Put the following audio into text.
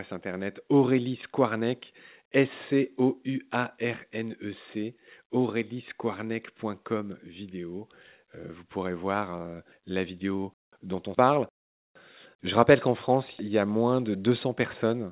internet Aurélie Squarnec S C O U A R N E C auréliesquarnec.com vidéo euh, vous pourrez voir euh, la vidéo dont on parle je rappelle qu'en France, il y a moins de 200 personnes